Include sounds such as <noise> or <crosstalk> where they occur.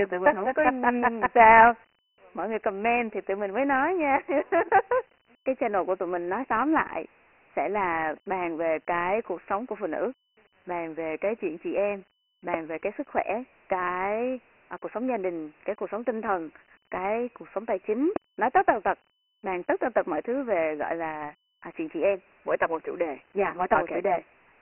tụi mình không có sao mọi người comment thì tụi mình mới nói nha <laughs> cái channel của tụi mình nói tóm lại sẽ là bàn về cái cuộc sống của phụ nữ bàn về cái chuyện chị em bàn về cái sức khỏe cái à, cuộc sống gia đình cái cuộc sống tinh thần cái cuộc sống tài chính nói tất tần tật bàn tất tần tật mọi thứ về gọi là à, chuyện chị em mỗi tập một chủ đề dạ yeah, mỗi tập okay. một chủ đề